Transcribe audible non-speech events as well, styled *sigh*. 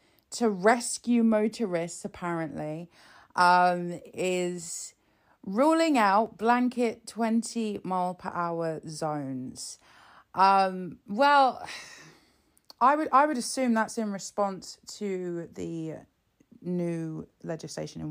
to rescue motorists, apparently, um, is ruling out blanket 20 mile per hour zones. Um, well, *sighs* I would I would assume that's in response to the new legislation in